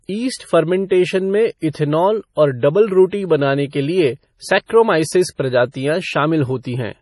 East fermentation में ethanol और डबलरोटी बनाने के लिए सैक्रोमाइसीस प्रजातियां शामिल होती हैं।